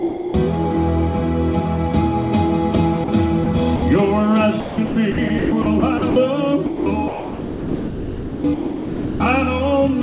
You're asking me, will I love grow? I don't